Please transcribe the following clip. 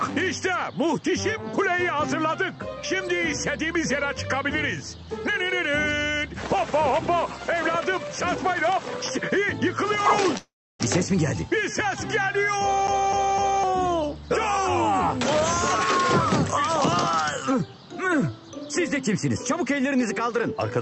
İşte muhteşem kuleyi hazırladık. Şimdi istediğimiz yere çıkabiliriz. Ne ne ne ne. Hoppa hoppa evladım saçmayın hop. Yıkılıyoruz. Bir ses mi geldi? Bir ses geliyor. Siz de kimsiniz? Çabuk ellerinizi kaldırın.